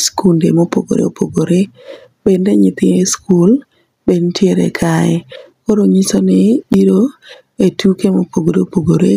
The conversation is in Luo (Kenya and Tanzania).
skunde mopogore opogore, bende nyithi high school be nitiere kae koro nyiso ni gibire tuke mopogore opogore